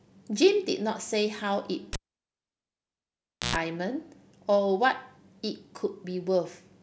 Gem did not say how it diamond or what it could be